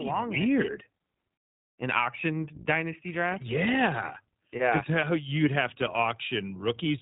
long weird. An auction dynasty draft? Yeah. Yeah. Cuz how you'd have to auction rookies